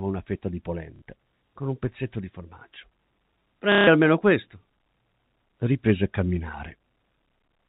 una fetta di polenta con un pezzetto di formaggio. Prendi almeno questo. Riprese a camminare.